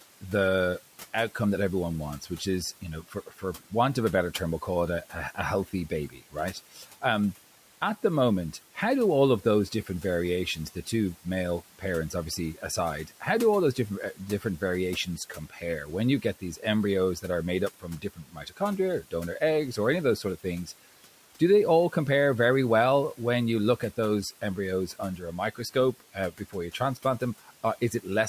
the outcome that everyone wants, which is, you know, for, for want of a better term, we'll call it a, a healthy baby, right? Um, at the moment, how do all of those different variations, the two male parents obviously aside, how do all those different uh, different variations compare when you get these embryos that are made up from different mitochondria or donor eggs or any of those sort of things? Do they all compare very well when you look at those embryos under a microscope uh, before you transplant them? Uh, is it less